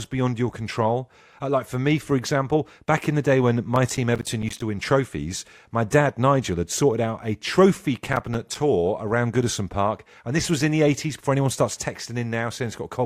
beyond your control? Uh, like for me, for example, back in the day when my team Everton used to win trophies, my dad Nigel had sorted out a trophy cabinet tour around Goodison Park. And this was in the 80s, before anyone starts texting in now saying it's got